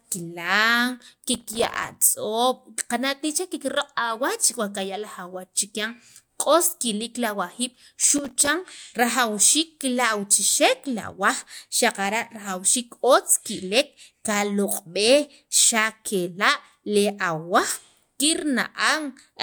katkilan kikya' atz'oob' qana't ne chiran kirap awach wa kaya' laj aweech chiran q'os kiliik li awajiib' xu' chan rajawxiik kilawch'ixek li awaj xaqara' otz kilek kaloq'b'ej xa' kela' li awaj kirna'an